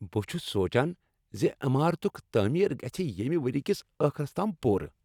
بہٕ چھس سوچان ز عمارتک تعمیر گژھ ییمہ ؤریہ کس ٲخرس تام پورٕ۔